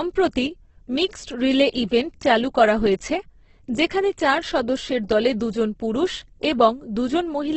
সম্প্রতি, mixed relay event চালু করা হয়েছে, যেখানে চার সদস্যের দলে দুজন পুরুষ এবং দুজন মহিলা